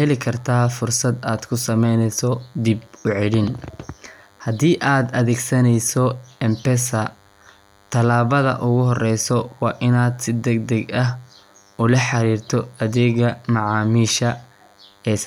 heli kartaa fursad aad ku samayso dib-u-celin. Haddii aad adeegsanayso M-Pesa, tallaabada ugu horreysa waa inaad si degdeg ah ula xiriirto adeegga macaamiisha ee